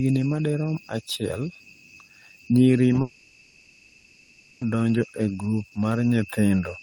higni madirom achiel, nyiri donjo e grup mar nyithindo